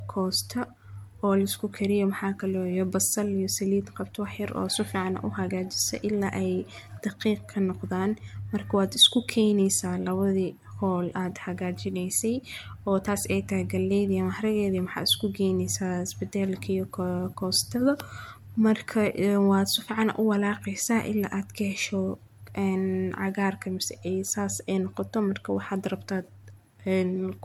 koosta oo la isku kariyo maxaa kaloo yoobas sal iyo saliid qabto wax xir oo sufaana u hagaajisa illaa ay daqiiq ka noqdaan. Marka waad isku keenaysaa labadii hol aad hagaajinaysay oo taas ee galbeed iyo markeedi maxaa isku keenaysaas isbedeelkiyagu koostada marka waa sufacan u walaacaysa ilaa aad ka hesho cagaarkan ay saas noqoto marka waxaad rabtaad